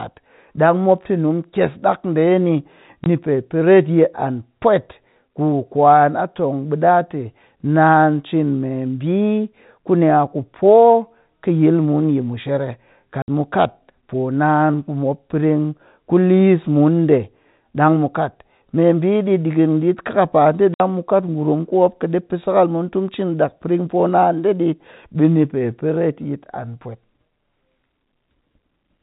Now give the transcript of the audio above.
ɗang mop tɨ nimu kyes ɗak ɗeni ni pe pee retyit an pwet ku kwan kɨ ɗa tong a tɨ kɨ yil mun mushere naan cin me ɓi kuni a ku poo, kat mu kat poonaan kumop pring ku liss mun ɗe ɗang mu kat. Meɓi ɗi ɗikɨn ɓit kakapa'at ɗe ɗang mu kat ngurum kumop kɨ ɗi pee sakal mun tɨ mu kat pe pring poonan ɗe ɗi ɓe ni pe pee retyit an pwet.